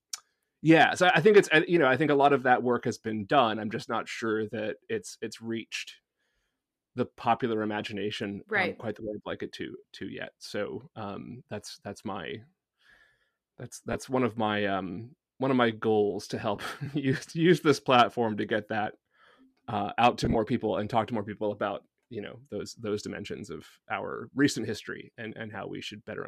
yeah, so I think it's uh, you know I think a lot of that work has been done. I'm just not sure that it's it's reached the popular imagination um, right. um, quite the way I'd like it to to yet. So um, that's that's my that's that's one of my um, one of my goals to help use use this platform to get that uh, out to more people and talk to more people about you know those those dimensions of our recent history and and how we should better